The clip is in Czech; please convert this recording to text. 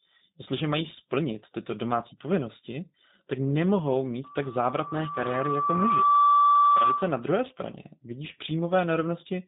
Jestliže mají splnit tyto domácí povinnosti, tak nemohou mít tak závratné kariéry jako muži. Pravice na druhé straně vidí v příjmové nerovnosti